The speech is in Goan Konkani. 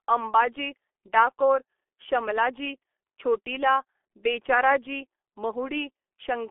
अंबाजी, डाकोर, शमलाजी, छोटीला, बेचाराजी, महुडी,